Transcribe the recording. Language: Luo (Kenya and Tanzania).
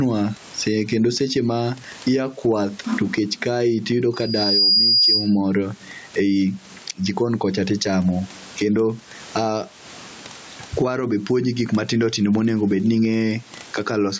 chiwonua, seche mia kwath to kech kayi iyudo ka dayo miyi chiemo moro ei jikon kocha to ichamo. Kendo kwaro be puonji gik matindo tindo monego bed ni ing'eyo kaka loso